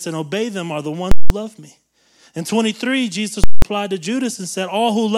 and obey them are the ones love me. In 23, Jesus replied to Judas and said, All who